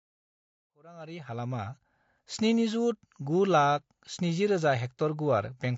झारखंडनि भुमखौराङारि हालामा 7,970,000 हेक्टर गुवार